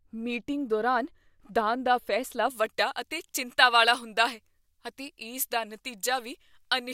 meeting ਦੌਰਾਨ ਦਾਨ ਦਾ ਫੈਸਲਾ ਵੱਡਾ ਅਤੇ ਚਿੰਤਾ ਵਾਲਾ ਹੁੰਦਾ ਹੈ ਅਤੇ ਇਸ ਦਾ ਨਤੀਜਾ ਵੀ